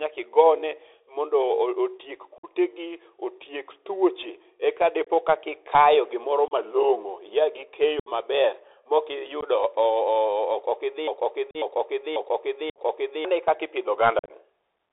nyaka igone mondo otiek kute gi, otiek tuoche eka dipo ka ikayo gimoro malong'o, ia gi keyo mabel ma ok iyudo, idhi, mano e kaka ipidho oganda ni.